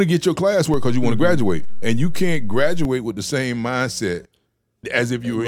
to get your classwork because you want to mm-hmm. graduate, and you can't graduate with the same mindset as if you were right.